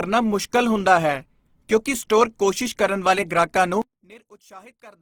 ਕਰਨਾ ਮੁਸ਼ਕਲ ਹੁੰਦਾ ਹੈ ਕਿਉਂਕਿ ਸਟੋਰ ਕੋਸ਼ਿਸ਼ ਕਰਨ ਵਾਲੇ ਗ੍ਰਾਹਕਾਂ ਨੂੰ ਨਿਰਉਤਸ਼ਾਹਿਤ ਕਰਦਾ